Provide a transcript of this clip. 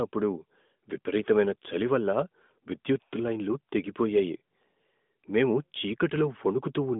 విపరీతమైన చలి వల్ల విద్యుత్ లైన్లు తెగిపోయాయి, మేము చీకటిలో వణుకుతూ